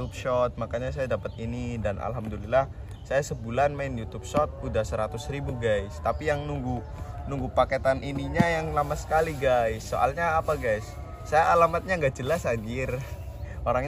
Short makanya saya dapat ini dan alhamdulillah saya sebulan main YouTube Short udah 100.000 guys tapi yang nunggu nunggu paketan ininya yang lama sekali guys soalnya apa guys saya alamatnya nggak jelas anjir orangnya